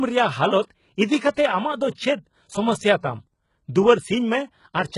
ᱨᱮᱭᱟᱜ ᱦᱟᱞᱚᱛ ᱤᱫᱤᱠᱟᱛᱮᱫ ᱟᱢᱟᱜ ᱫᱚ ᱪᱮᱫ ᱥᱚᱢᱚᱥᱥᱟ ᱛᱟᱢ ? ᱫᱩᱣᱟᱹᱨ ᱥᱤᱧ ᱢᱮ ᱟᱨ